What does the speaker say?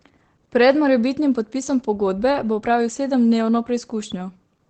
Pred morebitnim podpisom pogodbe bo opravil sedemdnevno preizkušnjo.